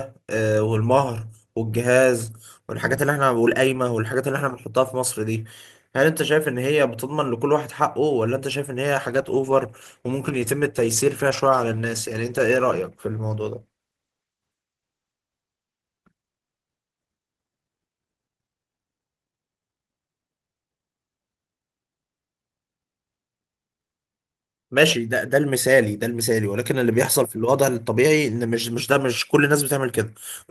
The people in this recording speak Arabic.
آه، والمهر والجهاز والحاجات اللي احنا والقايمه والحاجات اللي احنا بنحطها في مصر دي هل انت شايف ان هي بتضمن لكل واحد حقه ولا انت شايف ان هي حاجات اوفر وممكن يتم التيسير فيها شويه على الناس يعني انت ايه رايك في الموضوع ده ماشي ده ده المثالي ده المثالي ولكن اللي بيحصل في الوضع الطبيعي ان مش مش ده مش كل الناس بتعمل كده